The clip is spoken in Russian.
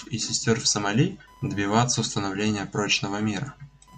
и сестер в Сомали добиваться установления прочного мира.